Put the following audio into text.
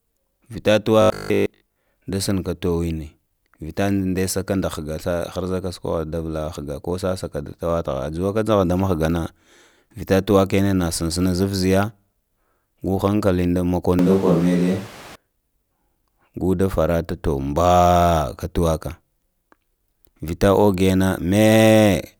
hda tuwakaɗe da snka towu ni, vita nesaka nda nga. La hrzaga su da su kwaha davla hga ko susukwa nda tuwa sha, njuwaka da muhga na vita thwa ke stsna zunshiya, ko han kalini nda mokon kor mede gutatara mede, towo mba a ka tuwa ka vita igena me